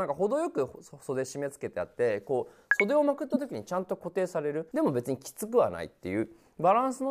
なんか程よく袖締め付けてあってこう袖をまくった時にちゃんと固定されるでも別にきつくはないっていうバランスの